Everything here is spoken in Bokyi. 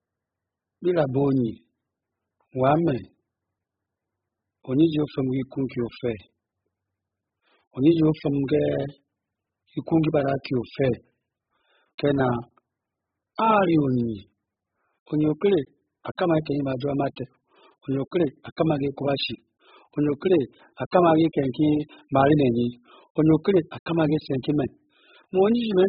byidabe onyi wa me onyi eji o-dim ke kyiku nkyi ofe onyi eji o-fim ke kyiku nkyi badakye ofe ke na a a-ri onyiayi onyingi okiri a-kam a kyikit nkyi mbe ba jwap ng bato, okiri a-kam a ke ekwabashi onyinyi okiri a-kam a ke kyikit nkyi mbe ba-ri I ne nyi okiri a-kem a ke kyise emen me onyi eji